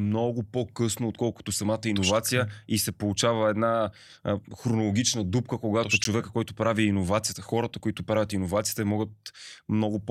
много по-късно, отколкото самата иновация и се получава една а, хронологична дупка, когато Точно. човека, който прави иновацията, хората, които правят иновацията, могат много